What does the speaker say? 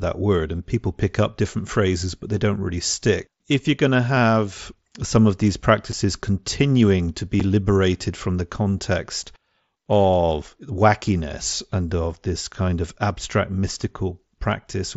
that word, and people pick up different phrases, but they don't really stick. If you're going to have some of these practices continuing to be liberated from the context of wackiness and of this kind of abstract mystical practice